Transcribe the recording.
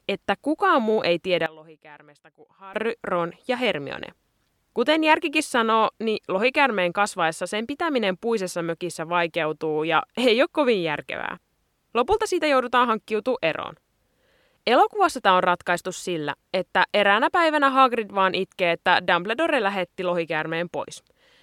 että kukaan muu ei tiedä lohikäärmeestä kuin Harry, Ron ja Hermione. Kuten järkikin sanoo, niin lohikäärmeen kasvaessa sen pitäminen puisessa mökissä vaikeutuu ja ei ole kovin järkevää. Lopulta siitä joudutaan hankkiutu eroon. Elokuvassa tämä on ratkaistu sillä, että eräänä päivänä Hagrid vaan itkee, että Dumbledore lähetti lohikäärmeen pois.